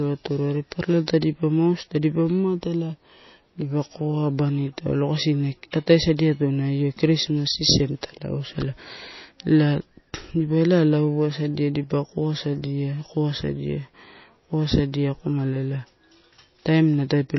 atoro are papara ela nalo tadipa mausu, tadipa mamata ela dipa koa abani tau lo kasina atasadiato kristmas eason ta lau salato ela, dipa ela lau wasadia dipa koasadia, koasadia koasadia akomala taim papelo